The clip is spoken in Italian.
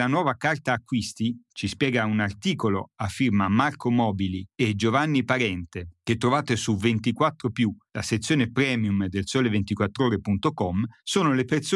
nuova carta acquisti, ci spiega un articolo a firma Marco Mobili e Giovanni Parente, che trovate su 24 la sezione premium del sole24ore.com, sono le persone